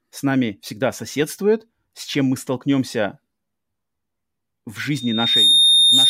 с нами всегда соседствует, с чем мы столкнемся в жизни нашей, в нашем